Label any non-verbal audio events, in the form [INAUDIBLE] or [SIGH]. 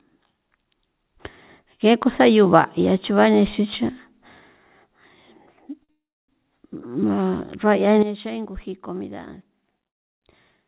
[HESITATION] ken cosa yuba' ya chuba nexi chan ra'ya nexen nguji comida xandho